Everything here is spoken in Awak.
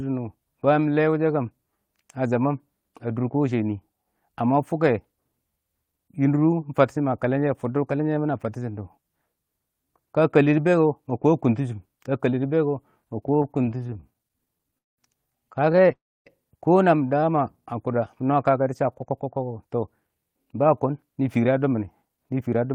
shɪdɔ wʊnɔ, daam lɛ wʊshɛ kam, a zaman a dʊr kɔ wɛ shɛ nɪ, amma fʊkkɛ yɪdɪr wʊ ɪng fattɪn shɪm a kɛlɛn shɛ, fʊddɔ kɛlɛn shɛ mɪ na fattɪn shɪn dɔ, ka kɛllɪ dɪ bɛ kɔ ma kɔ a kʊntɪshɪm, ka kɛllɪ dɪ bɛ ma kɔ a kʊntɪshɪm.kakɛ kɔ na da a kʊda, ɪng nwaa kakɛ taddɪ dɪ sha wɛ kɔk kɔk kɔk kɔ tɔ ba kʊn, nɪ fɪrɪ a dʊb mɪnɛ, nɪ fɪrɪ a dʊb